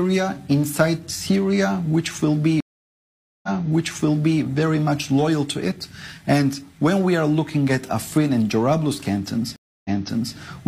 Syria inside Syria, which will be very much loyal to it. And when we are looking at Afrin and Jarablus cantons,